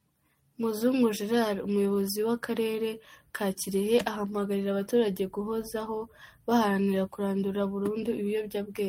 Muzungu Gerald, Umuyobozi w’Akarere ka Kirehe ahamagarira abaturage guhozaho baharanira kurandura burundu ibiyobyabwenge.